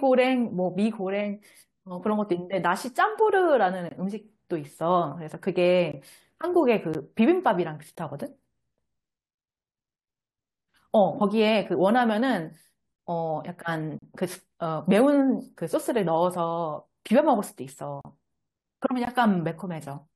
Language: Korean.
나시고랭, 뭐, 미고랭, 어, 그런 것도 있는데, 나시 짬뿌르라는 음식도 있어. 그래서 그게 한국의 그 비빔밥이랑 비슷하거든? 어, 거기에 그 원하면은, 어, 약간 그, 스- 어, 매운 그 소스를 넣어서 비벼 먹을 수도 있어. 그러면 약간 매콤해져.